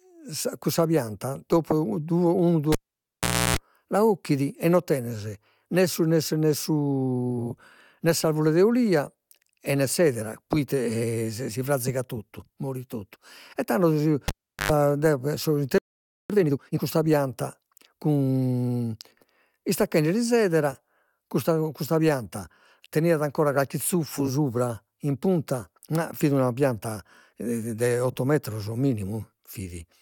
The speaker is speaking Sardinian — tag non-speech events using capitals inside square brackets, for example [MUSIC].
Cussa pianta dopo [HESITATION] u- unu duos la occhit, e non tenes ne [UNINTELLIGIBLE] nè s'arvure de olia e nè s'edera, proite [HESITATION] si frazigat totu, morit totu, e tando s- sa [HESITATION] so intervennidu in custa pianta cun, istacchendeli s'edera, custa custa pianta teniat ancora calchi zuffu supra in punta [HESITATION] fit una pianta de otto metros minimu fit,